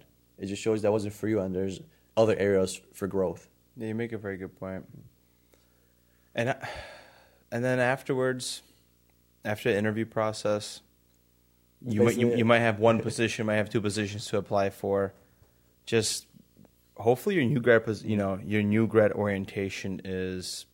It just shows that wasn't for you, and there's other areas for growth. Yeah, you make a very good point. And I, and then afterwards, after the interview process, you might, you, you might have one position, might have two positions to apply for. Just hopefully your new grad, you know, your new grad orientation is